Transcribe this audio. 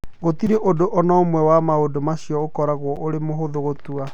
Gũtirĩ ũndũ o na ũmwe wa maũndũ macio ũkoragwo ũrĩ mũhũthũ gũtua.